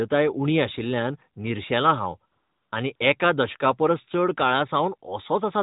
उणी आशिल्ल्यान निरशेलां हांव आनी एका दशकापरस चड काळासावन असोच आसा